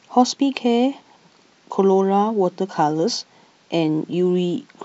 Hospicare Colora water colours and Urea